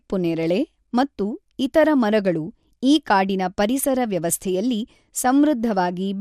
ಹಿಪ್ಪುನೇರಳೆ ಮತ್ತು ಇತರ ಮರಗಳು ಈ ಕಾಡಿನ ಪರಿಸರ ವ್ಯವಸ್ಥೆಯಲ್ಲಿ ಸಮೃದ್ಧವಾಗಿ